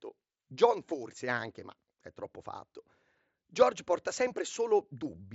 John forse anche, ma è troppo fatto. George porta sempre solo dubbi